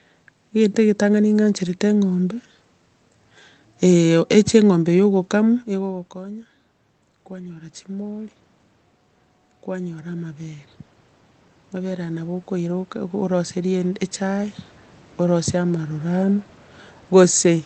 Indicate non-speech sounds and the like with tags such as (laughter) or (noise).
Egento egetang'ani ng'ancherete engombe, (hesitation) eche eng'ombe ya okokama, ekogonkonya kwanyora chimori, kwanyora amabere, amabere aya, nabo okoira oroserie echae, orosie amarurana, gose,